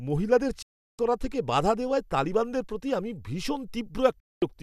মহিলাদের করা থেকে বাধা দেওয়ায় তালিবানদের প্রতি আমি ভীষণ তীব্র একটা বিরক্তি